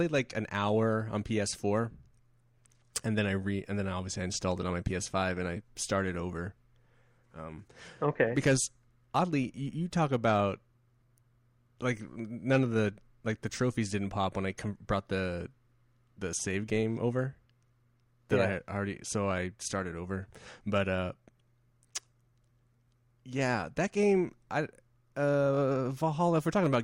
played like an hour on PS4 and then I re and then obviously I installed it on my PS5 and I started over. Um, okay. Because oddly, you, you, talk about like none of the like the trophies didn't pop when I com- brought the the save game over that yeah. I had already so I started over. But uh yeah, that game I uh Valhalla if we're talking about